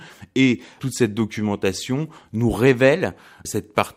et toute cette documentation nous révèle cette